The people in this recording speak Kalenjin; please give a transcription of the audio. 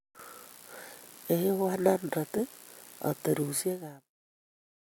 A100 aterusyek ak aambeet ne